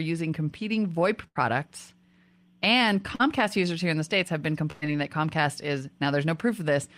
using competing VoIP products. And Comcast users here in the States have been complaining that Comcast is, now there's no proof of this,